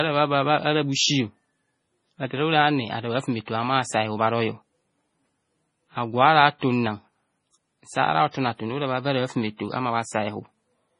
ara hemam sorani ara ebhon ọ ara ekpe nta bha that, bhava ebhon ara ekpe bhasasaa ọ bhataa ara bhushi, bha thaa ara ne ara bhafumeto ehab ara royọ, aguo ara ton nang, sara otoin atun horabha von ara bha fumeto bha humo bhasa huraroyo